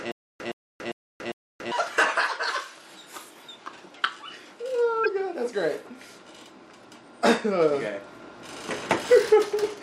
oh god, that's great. okay.